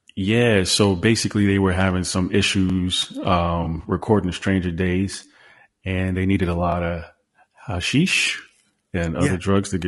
Yeah. So basically, they were having some issues um, recording Stranger Days, and they needed a lot of hashish and other yeah. drugs to